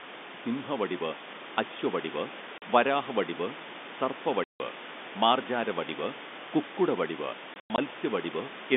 സിംഹവടിവ് അശ്വവടിവ് വരാഹവടിവ് സർപ്പവടിവ് മാർജാരവടിവ് കുക്കുടവടിവ് മത്സ്യവടിവ്